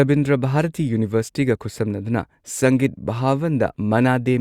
ꯔꯕꯤꯟꯗ꯭ꯔ ꯚꯥꯔꯇꯤ ꯌꯨꯅꯤꯚꯔꯁꯤꯇꯤꯒ ꯈꯨꯠꯁꯝꯅꯗꯨꯅ ꯁꯪꯒꯤꯠ ꯚꯥꯕꯟꯗ ꯃꯟꯅꯥ ꯗꯦ